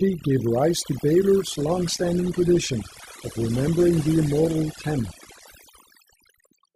gave rise to Baylor's longstanding tradition of remembering The Immortal Ten.